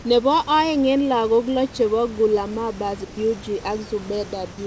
Nebo aeng en lakok loh chebo Gulamabbas Dewji ak Zubeda